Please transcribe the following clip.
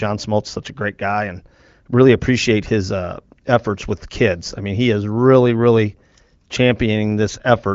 John Smoltz, such a great guy, and really appreciate his uh, efforts with kids. I mean, he is really, really championing this effort